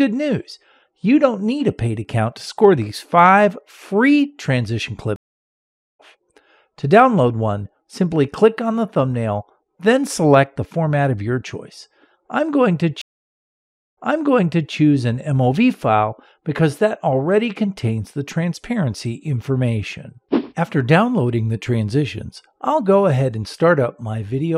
good news. You don't need a paid account to score these five free transition clips yourself. To download one, simply click on the thumbnail, then select the format of your choice. I'm going to choose an MOV file because that already contains the transparency information. After downloading the transitions, I'll go ahead and start up my video